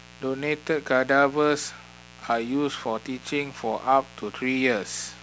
donated cadavers are used for teaching for up to three years